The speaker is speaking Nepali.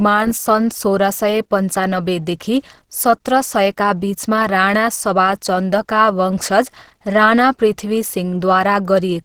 निर्माण सन् सोह्र सय पन्चानब्बेदेखि सत्र सयका बिचमा राणा सभा चन्दका वंशज राणा पृथ्वी सिंहद्वारा गरिएको